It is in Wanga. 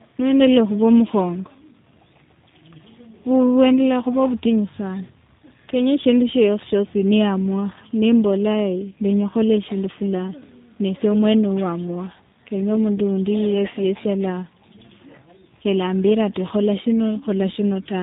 niwendeleya khuba mukhongo buu bwendeleya khuba butinyu sana, kenya sindu shiosi shiosi sheniamuwa nimbola ndenya khukhola eshindu fulani nesie omwene uamua, kenya mundu wundi yesiyesi yala yalaambira ta khola shino khola shino